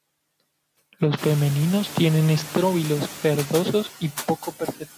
Los femeninos tienen estróbilos verdosos y poco